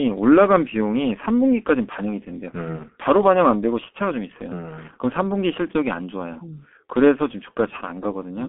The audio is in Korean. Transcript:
올라간 비용이 3분기까지 반영이 된대요. 음. 바로 반영 안 되고 시차가 좀 있어요. 음. 그럼 3분기 실적이 안 좋아요. 그래서 지금 주가 잘 안 가거든요.